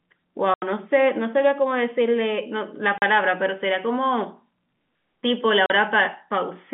wow, no sé, no sabría cómo decirle no, la palabra, pero sería como tipo Laura Pa-